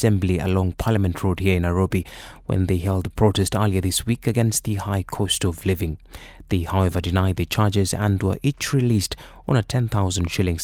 assembly along Parliament Road here in Nairobi when they held a protest earlier this week against the high cost of living. They, however, denied the charges and were each released on a 10,000 shillings